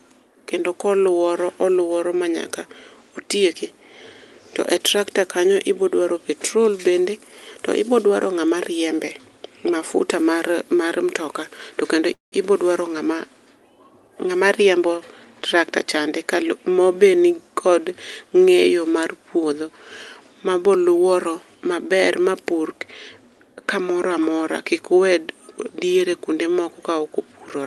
kendo koluoro oluoro ma nyaka otieki. To e tractor kanyo ibo dwaro petrol bende, to ibo dwaro ng'ama riembe. Mafuta mar mtokaa to kendo ibo dwaro ng'ama riembo tractor chande ka lobeni kod ng'eyo mar puodho maboluoro maber mapur kamoro amora ,kik owe diere kuonde moko ka ok opurore